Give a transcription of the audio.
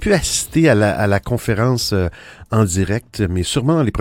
pu assister à la, conférence euh, en direct, mais sûrement dans les